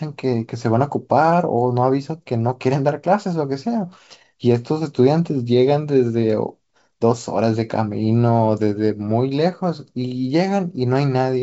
que, que se van a ocupar o no avisan que no quieren dar clases, lo que sea. Y estos estudiantes llegan desde o- dos horas de camino, desde muy lejos, y llegan y no hay nadie.